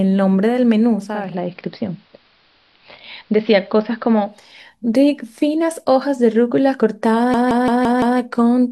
el nombre del menú, ¿sabes? La descripción. Decía cosas como de finas hojas de rúcula cortada con